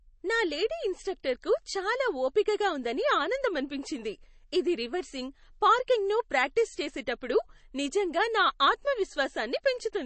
నా లేడీ ఇన్స్ట్రక్టర్కు చాలా ఓపికగా ఉందని ఆనందమనిపించింది, ఇది రివర్సింగ్, పార్కింగ్ను ప్రాక్టీసు చేసేటప్పుడు నిజంగా నా ఆత్మవిశ్వాసాన్ని పెంచుతుంది.